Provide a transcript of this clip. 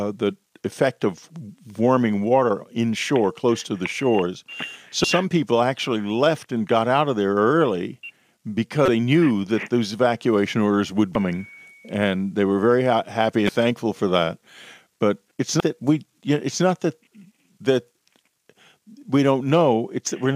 uh, the effect of warming water inshore, close to the shores. So some people actually left and got out of there early because they knew that those evacuation orders would be coming, and they were very ha happy thankful for that. But it's that we you know, it's not that that we don't know; it's that we're